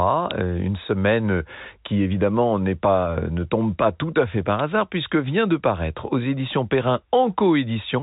roi, euh, une semaine qui évidemment n'est pas euh, ne tombe pas tout à fait par hasard puisque vient de paraître aux éditions Perrin en coédition